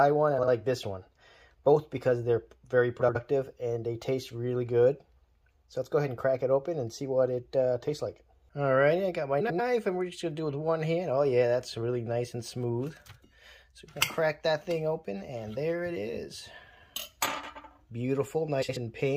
Taiwan I like this one. Both because they're very productive and they taste really good. So let's go ahead and crack it open and see what it uh, tastes like. All right, I got my knife and we're just going to do it with one hand. Oh yeah, that's really nice and smooth. So we're going to crack that thing open and there it is. Beautiful, nice and pink.